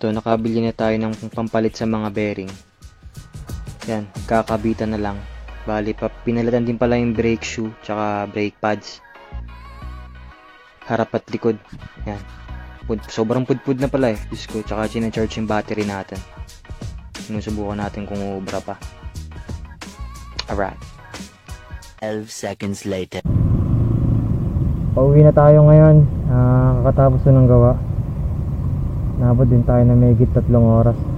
to, nakabili na tayo ng pampalit sa mga bearing. Yan, kakabitan na lang. Bali, pa, pinalitan din pala yung brake shoe tsaka brake pads. Harap at likod. Yan. Pud, sobrang pudpud na pala eh. Diyos ko, tsaka sinacharge yung battery natin. Sinusubukan natin kung ubra pa. Alright. 12 seconds later pauwi na tayo ngayon uh, kakatapos na ng gawa nabot din tayo na may git tatlong oras